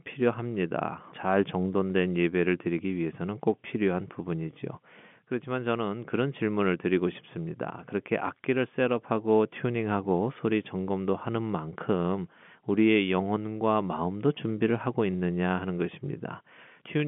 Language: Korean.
필요합니다. 잘 정돈된 예배를 드리기 위해서는 꼭 필요한 부분이지요. 그렇지만 저는 그런 질문을 드리고 싶습니다. 그렇게 악기를 셋업하고 튜닝하고 소리 점검도 하는 만큼 우리의 영혼과 마음도 준비를 하고 있느냐 하는 것입니다. 튜닝